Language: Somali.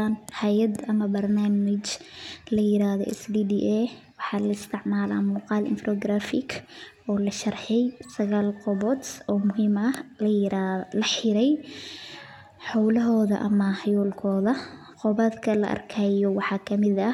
hayad waxaa la isticmaala muqaal sagaal qolbood oo laxire waxaa kamid ag